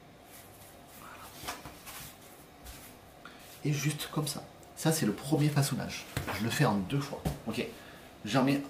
et juste comme ça. Ça, c'est le premier façonnage. Je le fais en deux fois. Ok J'en mets